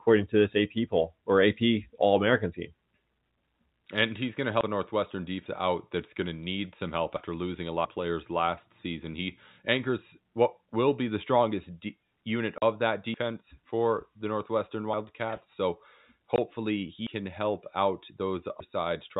according to this AP poll or AP All American team. And he's going to help a Northwestern defense out that's going to need some help after losing a lot of players last season. He anchors what will be the strongest de- unit of that defense for the Northwestern Wildcats. So hopefully he can help out those sides try